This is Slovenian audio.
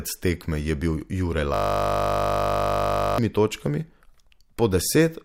tekme je bil Jure točkami, po deset